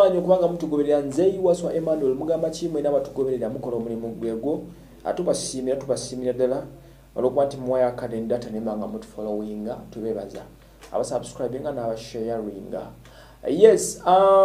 okubanga mutugoberera nzeeyi waswa emmanuel mugamba kimu era batugoberera mukola omulimu gwegwo atubasiimira tubasiimira ddala olwokuba nti muwayo akadenda tanemba nga mutufollowinga tubebaza abasubscribinga n'abasharinga yes